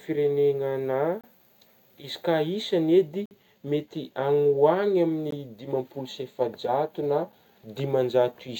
firenegnanà izy ka isagny edy mety agny ho agny amin'ny dimampolo sy efajato na dimanjato